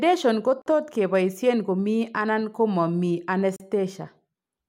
Sedation ko tot keboisien komii ala komomii anaesthesia